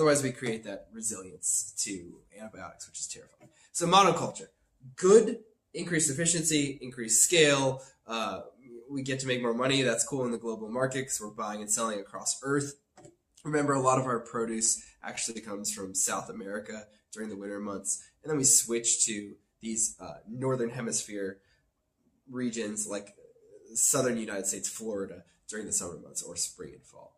Otherwise, we create that resilience to antibiotics, which is terrifying. So monoculture, good, increased efficiency, increased scale. Uh, we get to make more money. That's cool in the global market because we're buying and selling across Earth. Remember, a lot of our produce actually comes from South America during the winter months, and then we switch to these uh, northern hemisphere regions like southern United States, Florida during the summer months or spring and fall.